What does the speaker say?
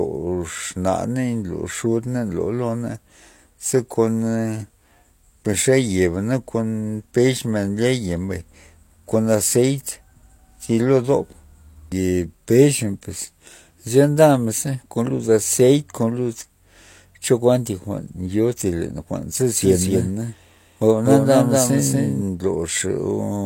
xnaney xud nlo lona ze kon per xe yeba na kon pexmen nlya ye per kon azeit zy lo don lya ye pezmen zya ndamen kon lu nchastey kon lud chokuan thi jwa'n yo thilen jwa'n zyena o jwa'na ndamen nloxa